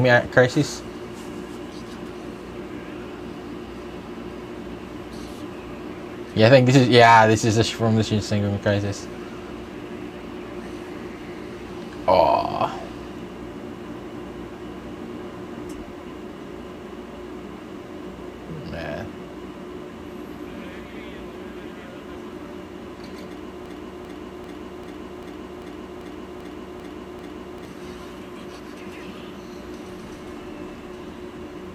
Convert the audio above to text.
crisis. Yeah, I think this is yeah, this is from the Shinsengumi crisis. Oh. Man.